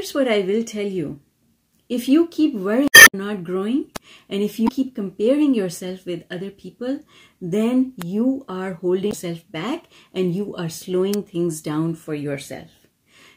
what i will tell you if you keep worrying not growing and if you keep comparing yourself with other people then you are holding yourself back and you are slowing things down for yourself